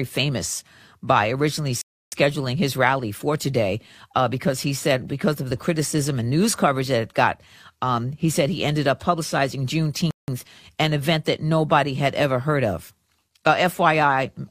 famous by originally scheduling his rally for today uh, because he said because of the criticism and news coverage that it got um, he said he ended up publicizing Juneteenth, an event that nobody had ever heard of. Uh, FYI,